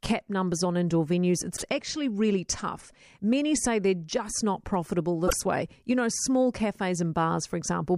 cap numbers on indoor venues, it's actually really tough. Many say they're just not profitable this way. You know, small cafes and bars, for example,